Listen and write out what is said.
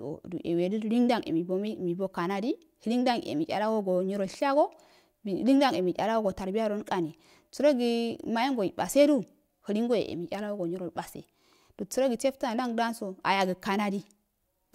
o. do lingba de mibo kenadi so nyiol shago ingsom da imitchalogo go tabiya ro sarogi maye ngoto base da lengoyo e mitehala dogo nyrol base sorogi sebatandoroso sorogi sebtandoroso ayaga kanade